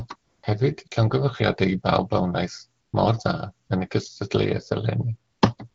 Hefyd llongyfarchiadau i bawb a wnaeth mor dda yn y gystadleuaeth eleni